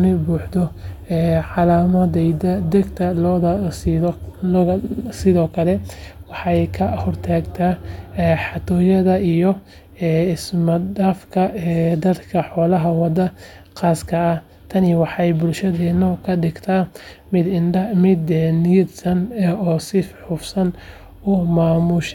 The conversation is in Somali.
bulsho. Calaamadeynta dhegaha lo’da sidoo kale waxay ka hortagtaa xatooyada iyo ismaandhaafka dadka xoolaha wada daaqsada. Tani waxay bulshadeena ka dhigtaa mid nidaamsan oo si hufan u maamusha